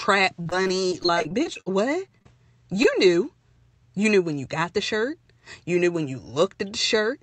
trap bunny like bitch what you knew you knew when you got the shirt you knew when you looked at the shirt